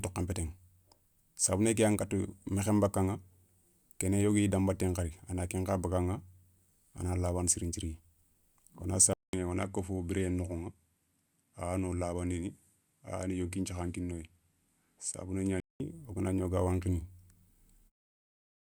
tokha npété ηa, sabouné ké yan katta mékhé nbakaηa, kéné yoguiy dan battéηa khadi a na kenkha beugaηa a na labandi siri nthiri. wona sabouné, wona kofou biréyé nokho ηa ayano labandini a na yonkin thiaha kinoya. sabouné gnani ganagni wo ga wankhini watou na lato